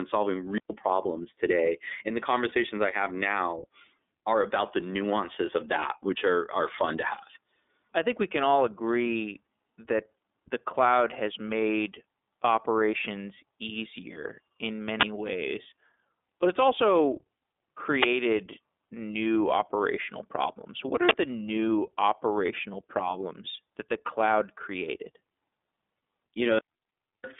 solving problems today and the conversations i have now are about the nuances of that which are are fun to have i think we can all agree that the cloud has made operations easier in many ways but it's also created new operational problems what are the new operational problems that the cloud created you for